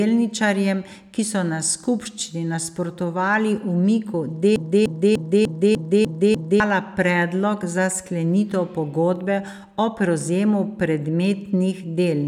delničarjem, ki so na skupščini nasprotovali umiku poslala predlog za sklenitev pogodbe o prevzemu predmetnih